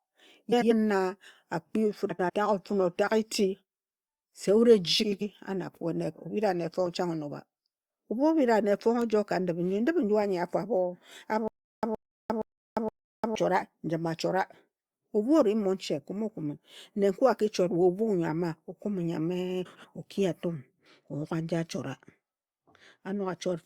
Ye na a kpi wut fine a tag fine o tag eti. Se wut ejighi anakue, obhira ne fong chag o nobha. Ebhu obhira anne fong ojoe ka ndip nju, ndip nju anyi afo abho abho achora, njim achora. Obhu o ri monche, kuno kume. Nenkue a ki chot obhue nyo a ma, okume yam e eh, o ki atung, oyuga nji achora. A nog a chot